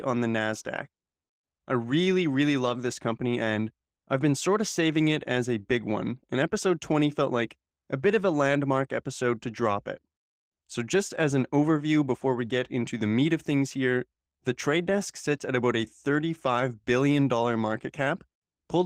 on the NASDAQ. I really, really love this company and I've been sort of saving it as a big one, and episode 20 felt like a bit of a landmark episode to drop it. So, just as an overview before we get into the meat of things here, the trade desk sits at about a $35 billion market cap pulled